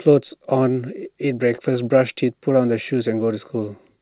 clothes on eat breakfast brush teeth put on the shoes and go to school